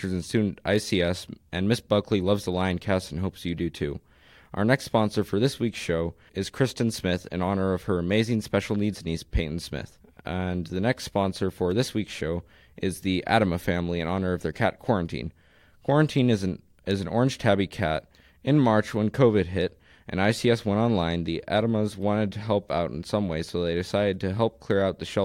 and student ICS, and Miss Buckley loves the Lioncast and hopes you do too. Our next sponsor for this week's show is Kristen Smith in honor of her amazing special needs niece, Peyton Smith. And the next sponsor for this week's show is the Adama family in honor of their cat Quarantine. Quarantine is an is an orange tabby cat in March, when COVID hit and ICS went online, the Adamas wanted to help out in some way, so they decided to help clear out the